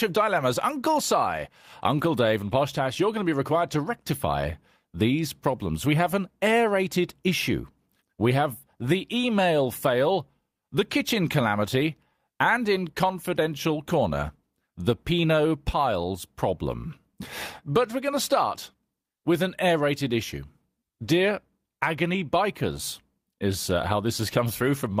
of dilemmas, Uncle Si, Uncle Dave, and Posh Tash, you're going to be required to rectify these problems. We have an aerated issue. We have the email fail, the kitchen calamity, and in confidential corner, the Pinot Piles problem. But we're going to start with an aerated issue. Dear agony bikers, is uh, how this has come through from